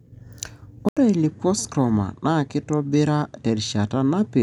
ore liposarcoma na kitobira terishata napir